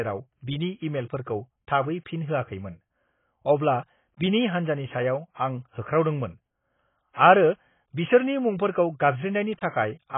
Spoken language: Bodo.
गेजेराव बिनि इमेलफोरखौ थाबै फिन होआखैमोन, अब्ला बिनि हान्जानि सायाव आं होख्रावदोंमोन आरो बिसोरनि मुंफोरखौ गाबज्रिनायनि थाखाय